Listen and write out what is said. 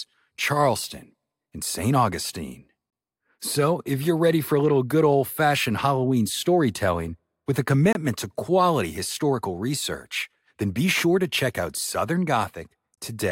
Charleston, and St. Augustine. So, if you're ready for a little good old fashioned Halloween storytelling with a commitment to quality historical research, then be sure to check out Southern Gothic today.